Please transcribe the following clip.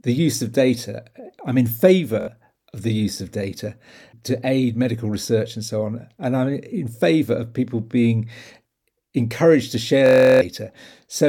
the use of data. I'm in favour of the use of data to aid medical research and so on, and I'm in favour of people being encouraged to share data. So